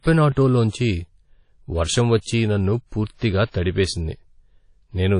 open auto లోంచి వర్షం వచ్చి నన్ను పూర్తిగా తడిపేసింది, నేను